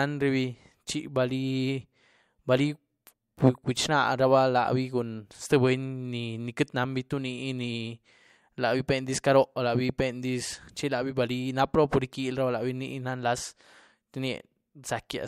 nanrabi chi balí-balí guch'naraba labi cun ztïé buny ni queity nanbi tuni ni, labi pendiz car'ró, labi pendiz, chi labi bili, nap'ruba por rquielyruba labi, ní nah nlaz. Rnyié nzá'quiaz